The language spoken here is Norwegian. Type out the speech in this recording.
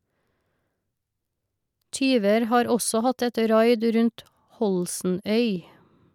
- Tyver har også hatt et raid rundt Holsenøy.